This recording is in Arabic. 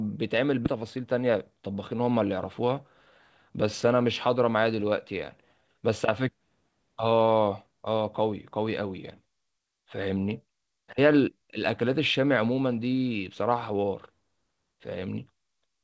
وبيتعمل بقى تفاصيل تانية طباخين هم اللي يعرفوها بس انا مش حاضرة معايا دلوقتي يعني بس على فكرة اه اه قوي قوي قوي يعني فاهمني هي ال- الاكلات الشامي عموما دي بصراحه حوار فاهمني